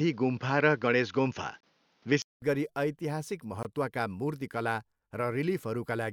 गुम्फा र गणेश गुम्फा विशेष गरी ऐतिहासिक महत्वका मूर्तिकला र रिलिफहरूका